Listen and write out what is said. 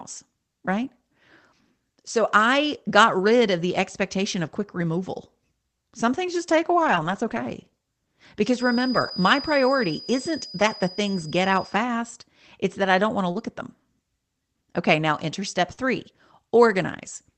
house? Right? So I got rid of the expectation of quick removal. Some things just take a while, and that's okay. Because remember, my priority isn't that the things get out fast, it's that I don't want to look at them. Okay, now enter step three organize,